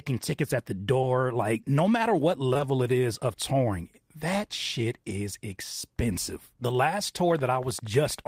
taking tickets at the door, like no matter what level it is of touring, that shit is expensive. The last tour that I was just on,